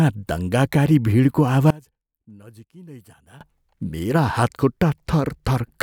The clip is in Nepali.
दङ्गाकारी भिडको आवाज नजिकिँदै जाँदा मेरा हातखुट्टा थरथर